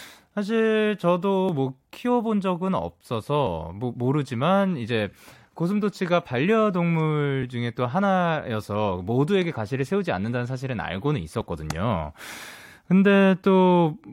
사실 저도 뭐 키워본 적은 없어서 뭐 모르지만 이제 고슴도치가 반려동물 중에 또 하나여서 모두에게 가시를 세우지 않는다는 사실은 알고는 있었거든요. 근데 또뭐